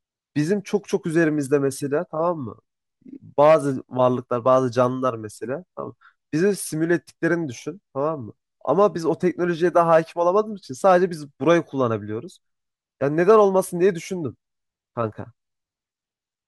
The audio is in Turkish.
bizim çok çok üzerimizde mesela tamam mı? Bazı varlıklar, bazı canlılar mesela tamam mı? Bizi simüle ettiklerini düşün tamam mı? Ama biz o teknolojiye daha hakim olamadığımız için sadece biz burayı kullanabiliyoruz. Yani neden olmasın diye düşündüm kanka.